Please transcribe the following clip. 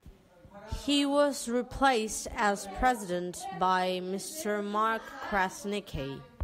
He was 'replaced as President by Mr Mark Krasniqi.